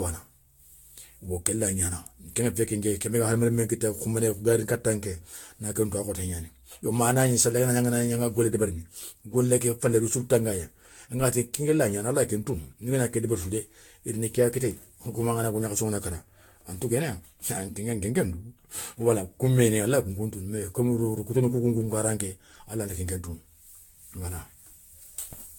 ndiouwana, bon ké lawa gnana, kenga fé kenké, ké béga hadama remme nkita khoumbané, garini katan ké na kentou a khoté gnani, yo managni séli ganagni anga golé débérini golé ké falé résultat ngaya angana ti nké ké lay gnana alay kentounou ngana ké débéri sou dé, i rini kéya kittéyé, koma angana golgna khasso ngana kara an touguéna. aŋa kenkentou, wala kou méni aly kounkou ntounou mais commou rokoutouni kounkou karan ké alanta kenketounou wala.